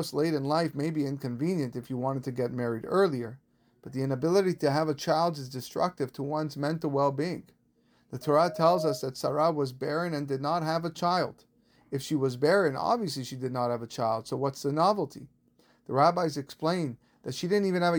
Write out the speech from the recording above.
late in life may be inconvenient if you wanted to get married earlier, but the inability to have a child is destructive to one's mental well being. The Torah tells us that Sarah was barren and did not have a child. If she was barren, obviously she did not have a child, so what's the novelty? The rabbis explain that she didn't even have a